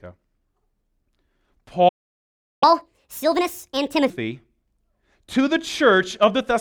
Paul, Silvanus, and Timothy to the church of the